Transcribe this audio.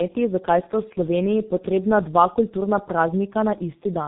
zakaj sta v Sloveniji potrebna dva kulturna praznika na isti